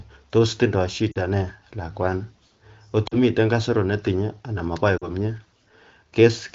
tos tindoi shida nee lakwani koto miten kasoro netinye anan ko moboe komie